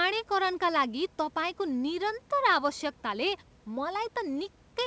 प्रमाणीकरणका लागि तपाईँको निरन्तर आवश्यकताले मलाई त निक्कै